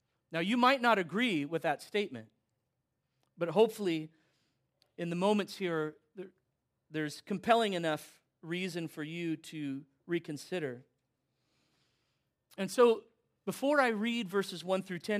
Now, you might not agree with that statement, but hopefully, in the moments here, there's compelling enough reason for you to reconsider. And so, before I read verses 1 through 10,